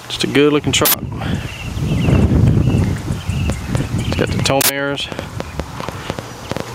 It's a good looking truck. It's got the tow mirrors.